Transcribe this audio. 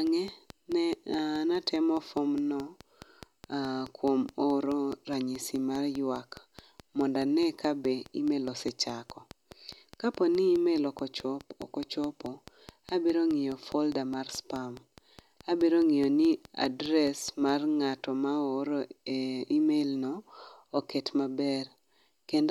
Bang'e ne natemo fom no kuom oro ranyisi mar ywak, manda ne ka be imel osechako. Ka poni imel okochop okochopo, abiro ng'iyo folda mar spam, abiro ng'iyo ni adres mar ng'ato ma ooro e imel no oket maber. Kenda